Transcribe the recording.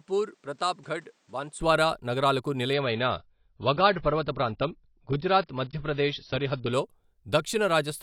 ప్రతాప్గఢ్, బన్స్వారా నగరాలకు నిలయం అయిన వగాడ్ పర్వత ప్రాంతం, గుజరాత్, మధ్యప్రదేశ్ సరిహద్దులో దక్షిణ రాజస్థాన్